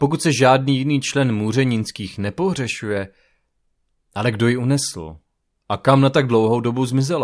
pokud se žádný jiný člen můřenínských nepohřešuje, ale kdo ji unesl? A kam na tak dlouhou dobu zmizela?